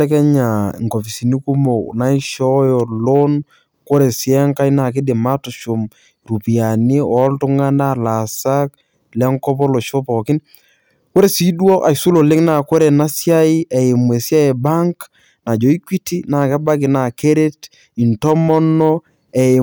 le Kenya nkopisini kumok naishooyo loan ore sii enkae naa kiidim aatushum iropiyiani oltung'anak laasak lenkop olosho pookin ore sii duoo aisul oleng' naa ore ena siai eimu esiai e bank najo Equity naa kebaiki naa keret ntomonok eimu